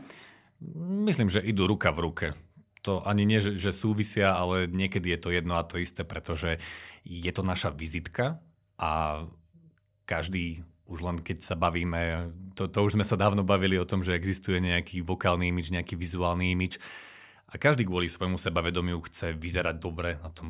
Myslím, že idú ruka v ruke. To ani nie, že súvisia, ale niekedy je to jedno a to isté, pretože je to naša vizitka a každý už len keď sa bavíme, to, to už sme sa dávno bavili o tom, že existuje nejaký vokálny imič, nejaký vizuálny imič a každý kvôli svojmu sebavedomiu chce vyzerať dobre na tom